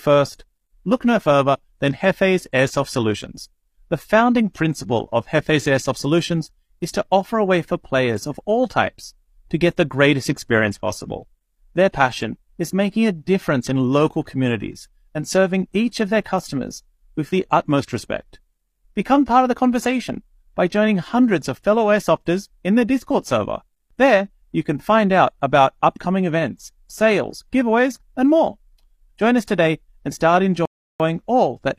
first? Look no further than Jefe's Airsoft Solutions. The founding principle of Hefe's Airsoft Solutions is to offer a way for players of all types to get the greatest experience possible. Their passion is making a difference in local communities and serving each of their customers with the utmost respect. Become part of the conversation by joining hundreds of fellow airsofters in the Discord server. There, you can find out about upcoming events, sales, giveaways, and more. Join us today and start enjoying all that